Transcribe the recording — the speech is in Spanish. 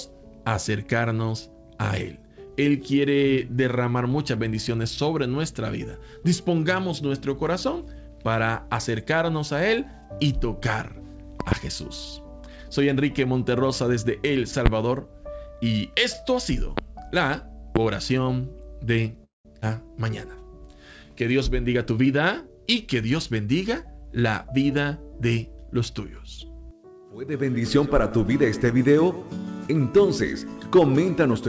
acercarnos a Él. Él quiere derramar muchas bendiciones sobre nuestra vida. Dispongamos nuestro corazón para acercarnos a Él y tocar a Jesús. Soy Enrique Monterrosa desde El Salvador y esto ha sido la oración de la mañana. Que Dios bendiga tu vida y que Dios bendiga la vida de los tuyos. ¿Fue de bendición para tu vida este video? Entonces, coméntanos tu